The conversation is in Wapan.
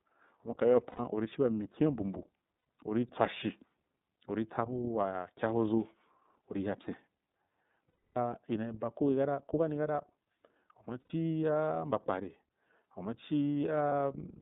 u ma ka bye wapan u ri u ba mkyin wa mbumbu. Uri tswashi, u ri tsabu wa kyhoʒo, u ri ya pyen ra ina ba ko kani kata u ma ci a mbakpa re u ma ci, u ma